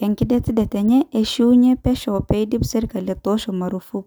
enkidetidet enye eishunye pesho peidip serkali atosho marufuku.